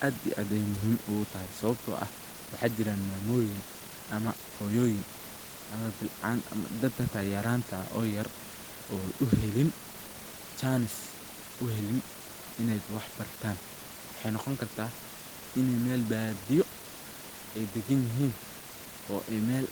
aad iyo aad ayey muhiim ogutahay sawabto ah waxa jira mamoyin ama hoyoyin oo yarabti janis uhelin in ey wax bartan. Waxay noqoni karta in ey badiyo daganyihin oo meel